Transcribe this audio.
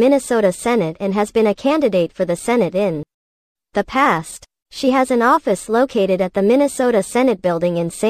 Minnesota Senate and has been a candidate for the Senate in the past. She has an office located at the Minnesota Senate building in